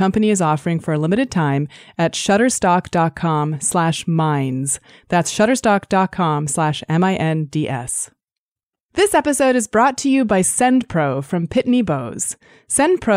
company is offering for a limited time at shutterstock.com slash minds. That's shutterstock.com slash M-I-N-D-S. This episode is brought to you by SendPro from Pitney Bowes. SendPro